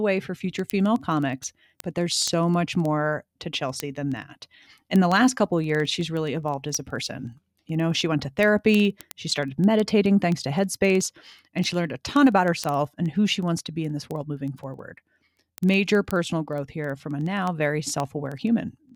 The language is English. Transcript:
way for future female comics. But there's so much more to Chelsea than that. In the last couple years, she's really evolved as a person. You know, she went to therapy, she started meditating thanks to Headspace, and she learned a ton about herself and who she wants to be in this world moving forward major personal growth here from a now very self aware human